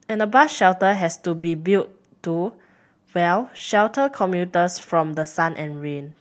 and a bus shelter has to be built to well shelter commuters from the sun and rain